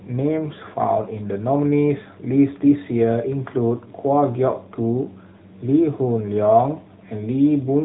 names found in the nominees' list this year include Kwa Geok Goo Lee Hoon Leong and Lee Boon